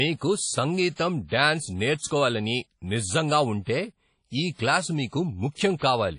మీకు సంగీతం, డాన్స్ నేర్చుకోవాలని నిజంగా ఉంటే, ఈ క్లాస్ మీకు ముఖ్యం కావాలి.